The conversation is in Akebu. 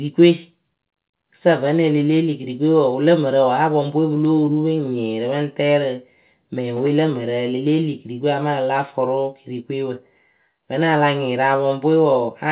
kɨrikɨwe kɨsa vǝ́nɨŋ e le lée li kɨrikɨwe wɔɔ, wɨlǝ mǝrǝ wǝ́ apɔŋpɨwe pɨ lóo ru pɨ ŋ nyɩɩrɩ pɨ ŋ tɛɛ rɨ mɛŋwe lǝ mǝrǝ e le lée li kɨrikɨwe amaa a ya láa fɔrʊ kɨrikɨwe wǝ. Vǝ́nɨŋ a la nyɩɩrɩ apɔŋpɨwe wɔɔ, áa